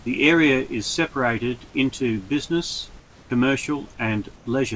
The area is separated into business, commercial and leisure